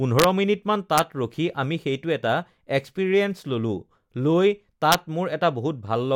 পোন্ধৰ মিনিটমান তাত ৰখি আমি সেইটো এটা এক্সপিৰিয়েঞ্চ ল'লোঁ লৈ তাত মোৰ এটা বহুত ভাল